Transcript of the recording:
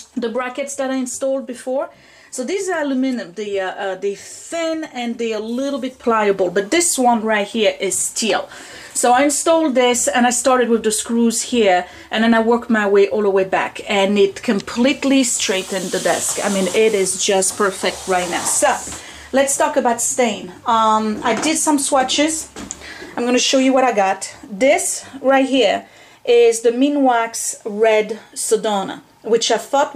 the brackets that I installed before. So these are aluminum, they are, uh, they thin and they are a little bit pliable, but this one right here is steel. So I installed this and I started with the screws here and then I worked my way all the way back and it completely straightened the desk. I mean, it is just perfect right now. So let's talk about stain. Um, I did some swatches. I'm going to show you what I got. This right here is the Minwax Red Sedona, which I thought